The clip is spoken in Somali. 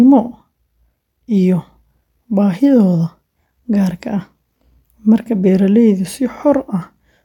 iyo baahiyahooda gaarka ah. Marka beeraleydu si xor ah